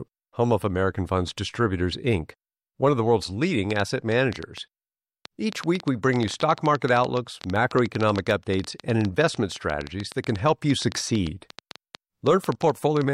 home of American Funds Distributors, Inc., one of the world's leading asset managers. Each week, we bring you stock market outlooks, macroeconomic updates, and investment strategies that can help you succeed. Learn from portfolio